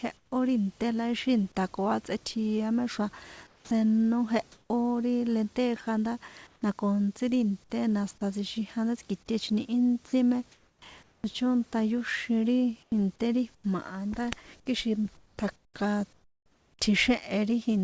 ri